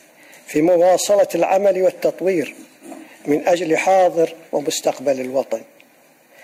في مواصلة العمل والتطوير من أجل حاضر ومستقبل الوطن